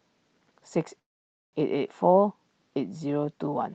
six eight eight four eight zero two one